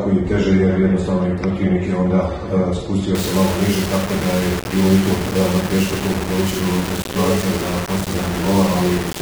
i teže jer jednostavno i protivnik je onda e, spustio se malo niže, tako da je bilo i to veoma teško doći do, do situacije za postizanje gola, ali se